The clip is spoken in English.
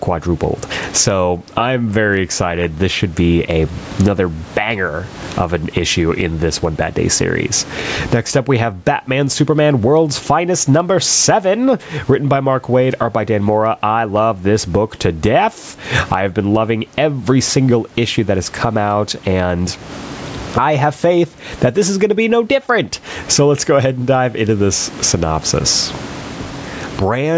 quadrupled. So I'm very excited. This should be a, another banger of an issue in this One Bad Day series. Next up, we have Batman Superman World's Finest number seven, written by Mark Waid, art by Dan Mora. I love this book to death. I have been loving every single issue that has come out, and I have faith that this is going to be no different. So let's go ahead and dive into this synopsis. Brand